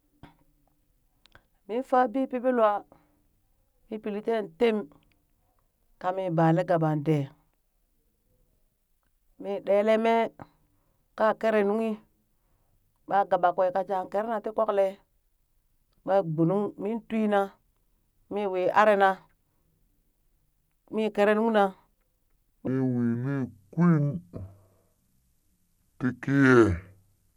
mi fabii pib lwaa mi pilin tee tem ka mii bale gaban dee mi ɗelee mee, ka kere nunghi ɓa gaban kwe ka jaan keree na tii kokle ɓa gbunung min kwina mii wii arinaa mii keree nuŋ na mi wiili kwin tii kiyee,